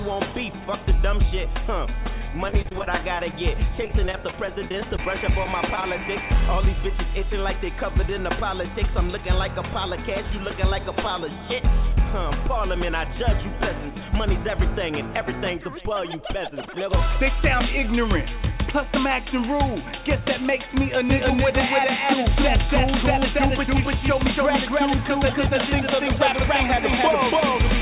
won't beef? Fuck the dumb shit, huh? Money's what I gotta get. Chasing after presidents to brush up on my politics. All these bitches itching like they covered in the politics. I'm looking like a pile of cash, you looking like a pile of shit. Huh, parliament, I judge you peasants. Money's everything and everything's above you peasants, nigga. They sound ignorant plus some acting rude. Guess that makes me a nigga with an attitude. That's cool, that'll do, but you should show me gratitude. Cause I did the things other rappers ain't had the balls to. Goodbye to